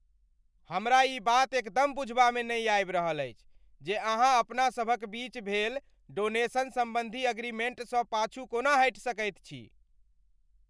हमरा ई बात एकदम बुझबामे नहि आबि रहल अछि जे अहाँ अपना सभक बीच भेल डोनेशन सम्बन्धी अग्रीमेंटसँ पाछू कोना हटि सकैत छी।